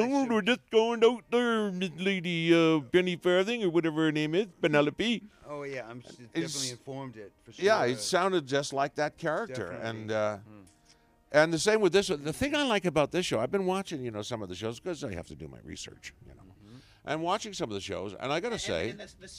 Lord, we're just going out there, Lady uh, Penny Farthing or whatever her name is, Penelope. Oh yeah, I'm definitely it's, informed it for sure. Yeah, it sounded just like that character, definitely. and. Uh, mm. And the same with this. The thing I like about this show, I've been watching, you know, some of the shows because I have to do my research, you know. Mm-hmm. And watching some of the shows, and I got to say, and, and the, the,